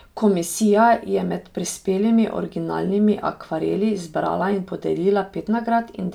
Komisija je med prispelimi originalnimi akvareli izbrala in podelila pet nagrad in